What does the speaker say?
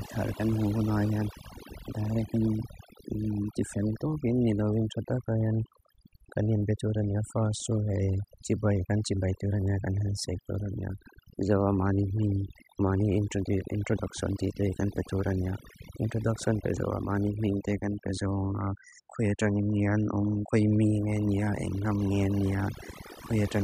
thalkan mhugun ayan, dharekin in tifel tukin nilau introdak ayan. Kaniin betur anya fasu, hei, tibai kan tibai turan ya, kan hensek turan ya. Zawa mani ming, mani introduksyon tita ikan betur anya. Introduksyon pe zawa mani ming tita ikan betur anga. Kwaya changin iyan om, kwaya ming iyan iyan, eng nam iyan iyan. Kwaya